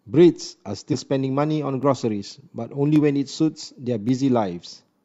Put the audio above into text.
Brits are still spending money on groceries but only when it suits their busy lives